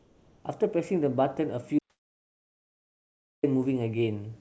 after pressing the button a few began moving again